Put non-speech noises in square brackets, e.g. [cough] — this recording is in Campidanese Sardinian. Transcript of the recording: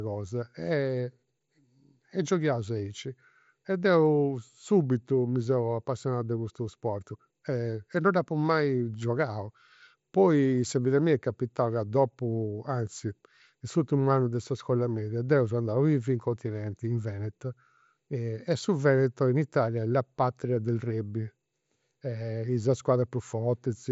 cosa, e [hesitation] e gioghiaus aici. E deu subitu mi seu apassionau de custu sport e non dd'apu mai giogau. Poi, sa beridadi, a mei est capitau ca dopu, anzi, in s'urtimu annu de sa iscola media deu seu andau a bivi in continenti, in Veneto, e su Veneto in Italia est la patria del rugby, is squadras prus forti